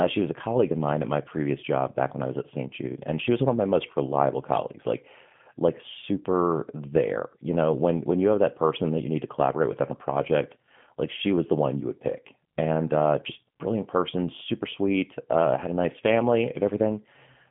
she was a colleague of mine at my previous job back when I was at St. Jude, and she was one of my most reliable colleagues. Like, like super there. You know, when when you have that person that you need to collaborate with on a project, like she was the one you would pick. And uh, just brilliant person, super sweet, uh, had a nice family and everything.